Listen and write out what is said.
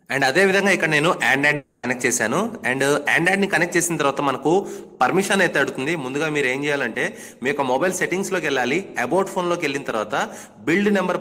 and అదేవిధంగా ఇక్కడ నేను అండ్ కనెక్ట్ చేశాను అండ్ ఆండ్రాయిడ్ని కనెక్ట్ చేసిన తర్వాత మనకు పర్మిషన్ అయితే అడుగుతుంది ముందుగా మీరు ఏం చేయాలంటే మీ యొక్క మొబైల్ సెట్టింగ్స్లోకి వెళ్ళాలి అబౌట్ ఫోన్లోకి వెళ్ళిన తర్వాత బిల్డ్ నెంబర్